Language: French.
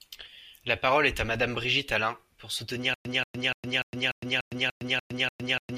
La parole est à Madame Brigitte Allain, pour soutenir